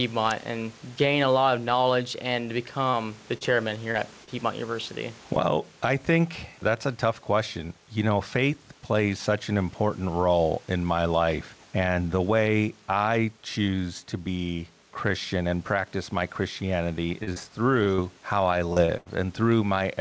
Piedmont and gain a lot of knowledge and become the chairman here at Piedmont University? Well, I think that's a tough question. You know, faith plays such an important role in my life. And the way I choose to be Christian and practice my Christianity is through how I live and through my